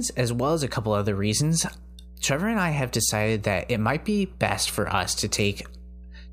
as well as a couple other reasons, Trevor and I have decided that it might be best for us to take